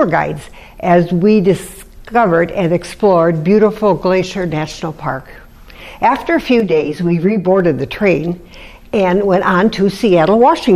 guides as we discovered and explored beautiful Glacier National Park. After a few days, we reboarded the train and went on to Seattle, Washington.